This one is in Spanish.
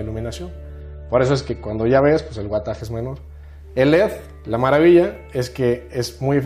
iluminación. Por eso es que cuando ya ves, pues el wattaje es menor. El LED, la maravilla es que es muy